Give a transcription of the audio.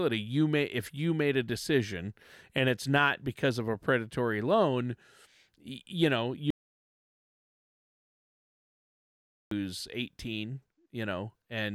you may if you made a decision and it's not because of a predatory loan you know you who's 18 you know, and